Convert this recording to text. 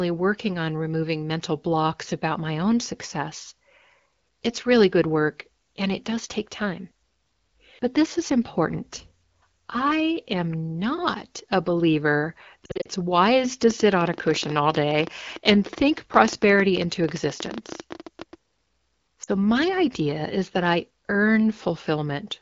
working on removing mental blocks about my own success. It's really good work and it does take time. But this is important. I am not a believer that it's wise to sit on a cushion all day and think prosperity into existence. So, my idea is that I earn fulfillment